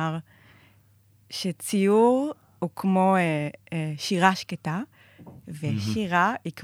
שציור הוא כמו אה, שירה שקטה, ושירה היא